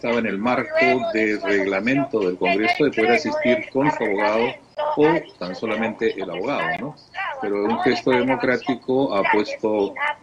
estaba en el marco del reglamento del Congreso de poder asistir con su abogado o tan solamente el abogado, ¿no? pero un gesto democrático ha puesto,